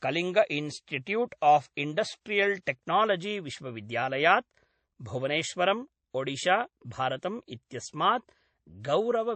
Kalinga institute of industrial technology विश्वविद्यालयात्, भुवनेश्वरम्, ओडिशा, भारतम् इत्यस्मात्